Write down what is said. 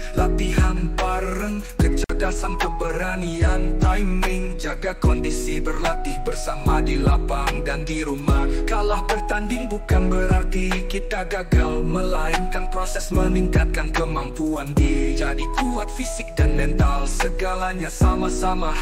Latihan bareng Kecerdasan, keberanian, timing Jaga kondisi berlatih bersama di lapang dan di rumah Kalah bertanding bukan berarti kita gagal Melainkan proses meningkatkan kemampuan di Jadi kuat fisik dan mental Segalanya sama-sama